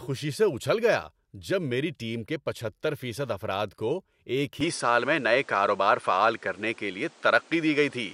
خوشی سے اُچھل گیا جب میری ٹیم کے پچہتر فیصد افراد کو ایک ہی سال میں نئے کاروبار فعال کرنے کے لیے ترقی دی گئی تھی۔